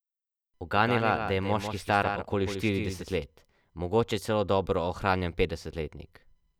Uganila, da je moški star okoli štirideset let, mogoče celo dobro ohranjen petdesetletnik.